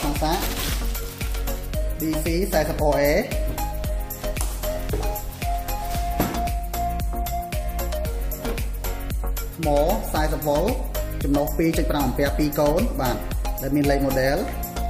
សង្សា DC 40A ថ្ម40វ៉ុលចំណុះ2.5អាំពែ2កូនបាទដែលមានលេខ model